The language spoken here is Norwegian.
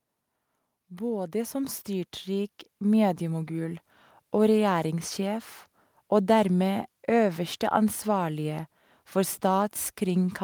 Både som styrtrik mediemogul og regjeringssjef, og dermed øverste ansvarlige for statskringkastingen